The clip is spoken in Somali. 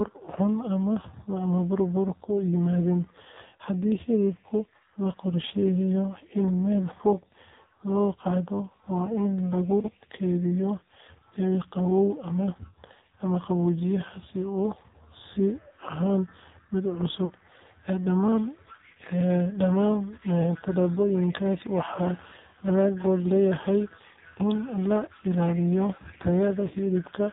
ur xun ama burbur ku yimaada. Haddii hilibka la qorsheynayo in meel fog loo qaado, waa in lagu keydiyaa jawi qabow ama qaboojiye si uu u sii ahaado mid cusub. Dhammaan tallaabooyinkaas waxaa laga gol leeyahay in la ilaaliyo tayada hilibka